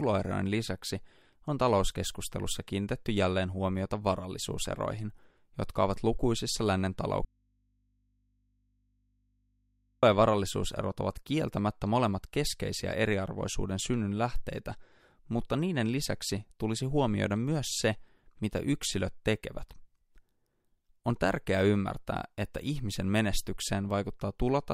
tuloerojen lisäksi on talouskeskustelussa kiinnitetty jälleen huomiota varallisuuseroihin, jotka ovat lukuisissa lännen talouksissa ja varallisuuserot ovat kieltämättä molemmat keskeisiä eriarvoisuuden synnyn lähteitä, mutta niiden lisäksi tulisi huomioida myös se, mitä yksilöt tekevät – on tärkeää ymmärtää, että ihmisen menestykseen vaikuttaa tulotason